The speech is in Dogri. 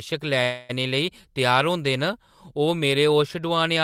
निवेशक लैने ई त्यार होंदे न, ओह् मेरे होश डुआने